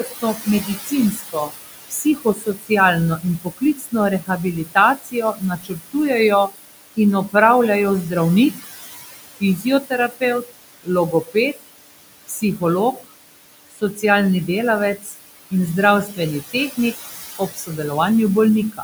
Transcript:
medicinsko, psihosocialno in poklicno rehabilitacijo načrtujejo in opravljajo zdravnik, fizioterapevt, logoped, psiholog, socialni delavec in zdravstveni tehnik ob sodelovanju bolnika.